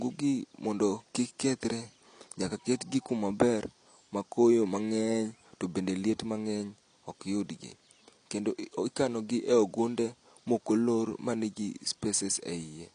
gi mondo kik kethre, nyaka ketgi kuma ber ma koyo mang'eny, to bende liet mang'eny ok yudgi. Kendo i ikano gi e ogunde mokolor ma nigi spaces e iye.